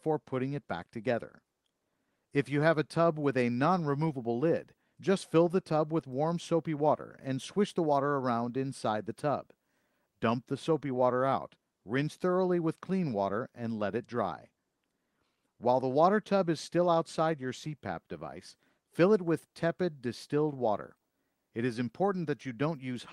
before putting it back together. If you have a tub with a non removable lid, just fill the tub with warm soapy water and swish the water around inside the tub. Dump the soapy water out, rinse thoroughly with clean water, and let it dry. While the water tub is still outside your CPAP device, fill it with tepid distilled water. It is important that you don't use